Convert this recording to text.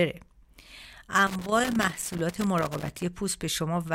انواع محصولات مراقبتی پوست به شما